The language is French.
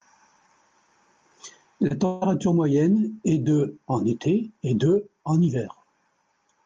La température moyenne y est de en été et de en hiver.